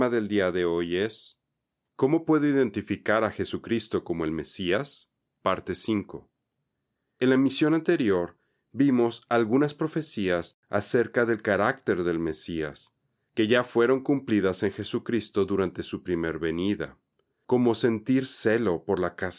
del día de hoy es ¿Cómo puedo identificar a Jesucristo como el Mesías? Parte 5. En la emisión anterior vimos algunas profecías acerca del carácter del Mesías, que ya fueron cumplidas en Jesucristo durante su primer venida, como sentir celo por la casa